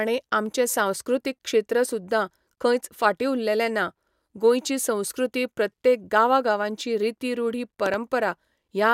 आमचें सांस्कृतीक क्षेत्र सुद्दां खंयच फाटीं उरलेलें ना गोंयची संस्कृती प्रत्येक गांवा गांवाची रिती रुढी परंपरा ह्या